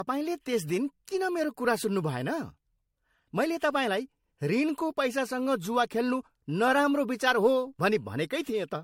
तपाईँले त्यस दिन किन मेरो कुरा सुन्नुभएन? मैले तपाईँलाई ऋणको पैसासँग जुवा खेल्नु नराम्रो विचार हो भनी भनेकै थिएँ त।